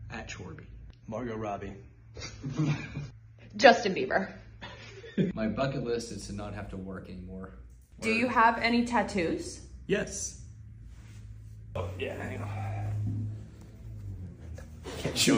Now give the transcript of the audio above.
at Chorby. Margot Robbie. Justin Bieber. My bucket list is to not have to work anymore. Do you have any tattoos? Yes. Oh, yeah, hang on. Can't show